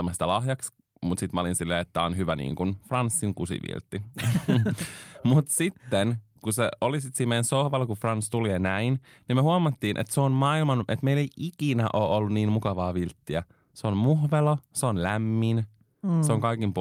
antamassa sitä lahjaksi mutta sitten mä olin silleen, että tämä on hyvä niin kuin Franssin kusiviltti. Mutta sitten kun sä olisit siinä meidän sohvalla, kun Frans tuli ja näin, niin me huomattiin, että se on maailman, että meillä ei ikinä ole ollut niin mukavaa vilttiä. Se on muhvelo, se on lämmin, mm. se on kaikin